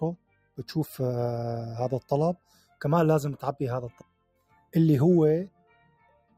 بتشوف هذا الطلب كمان لازم تعبي هذا الطلب اللي هو